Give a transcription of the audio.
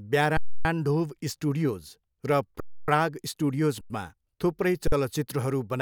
Barrandov studios र Prague स्टुडियोजमा थुप्रै चलचित्रहरू